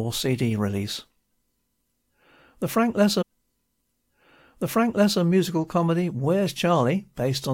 CD release. The Frank Loesser musical comedy Where's Charlie, based on